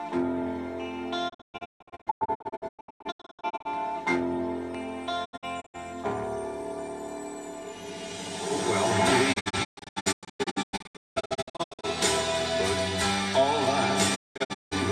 above. But all I ever